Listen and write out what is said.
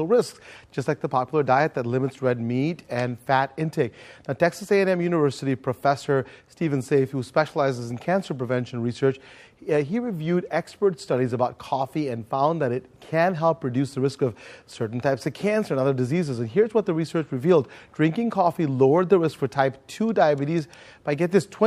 risks, just like the popular diet that limits red meat and fat intake. Now, Texas A&M University professor Stephen Safe, who specializes in cancer prevention research, uh, he reviewed expert studies about coffee and found that it can help reduce the risk of certain types of cancer and other diseases. And here's what the research revealed. Drinking coffee lowered the risk for type 2 diabetes by, get this,